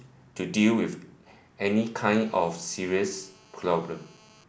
to deal with any kind of serious problem